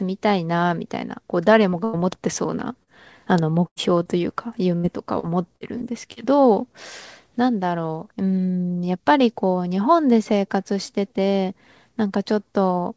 みたいな、みたいな、こう誰もが思ってそうな、あの目標というか夢とかを持ってるんですけど、なんだろう、うーん、やっぱりこう日本で生活してて、なんかちょっと